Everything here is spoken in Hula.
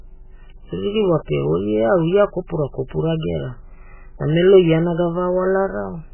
Ririwa pe oi e au ia kopura kopura gera. na melo iana ga va walarao,